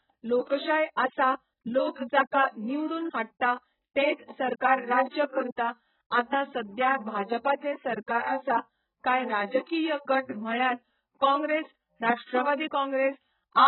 लोकशाय आसा लोक जाका निवडून हाडटा तेंच सरकार राज्य करता आतां सद्द्या बाजपाचें सरकार आसा कांय राजकीय गट म्हळ्यार काँग्रेस राष्ट्रवादी काँग्रेस